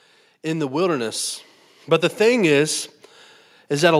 in the wilderness. But the thing is, is that a